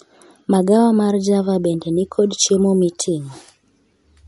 Magawa mar java bende nikod chiemo miting'o